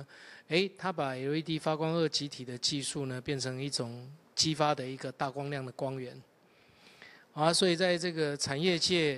哎，他把 LED 发光二极体的技术呢，变成一种激发的一个大光量的光源。啊，所以在这个产业界，